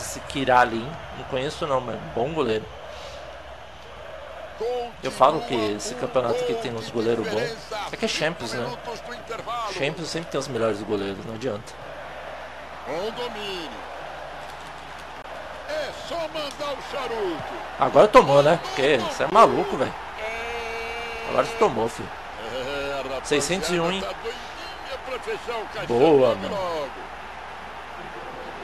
esse Kiralin. Não conheço não, mas bom goleiro. Eu falo que esse campeonato aqui tem uns goleiros bons. É que é Champions, né? Champions sempre tem os melhores goleiros, não adianta. Agora tomou, né? Porque você é maluco, velho. Agora você tomou, filho. 601, é, hein? Tá Boa, tá mano.